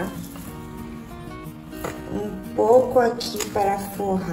um pouco aqui para forrar